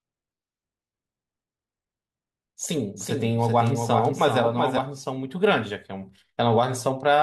Sim, você tem uma guarnição, mas ela não é uma guarnição muito grande, já que é um, ela é uma guarnição para,